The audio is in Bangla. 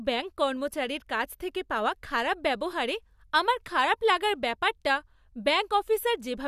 ব্যাঙ্ক কর্মচারীর কাছ থেকে পাওয়া খারাপ ব্যবহারে আমার খারাপ লাগার ব্যাপারটা ব্যাঙ্ক অফিসার যেভাবে